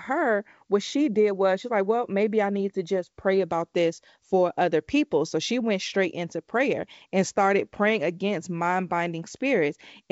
her, what she did was she's like, well, maybe I need to just pray about this for other people. So she went straight into prayer and started praying against mind binding spirits.